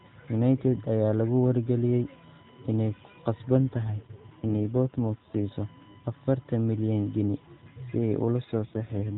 United ayaa lagu wargeliyay inay ku qasban tahay inay Bournemouth siiso 40 milyan ginni si ay ula soo saxiixdaan